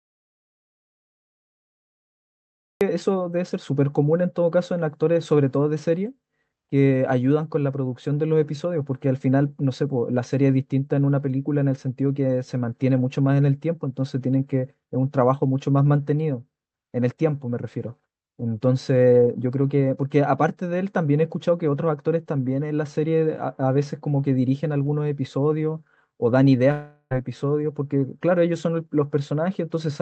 que eso debe ser súper común en todo caso en actores, sobre todo de serie, que ayudan con la producción de los episodios, porque al final, no sé, po, la serie es distinta en una película en el sentido que se mantiene mucho más en el tiempo, entonces tienen que, es un trabajo mucho más mantenido, en el tiempo me refiero. Entonces, yo creo que, porque aparte de él, también he escuchado que otros actores también en la serie a, a veces como que dirigen algunos episodios o dan ideas episodios, porque claro, ellos son el- los personajes, entonces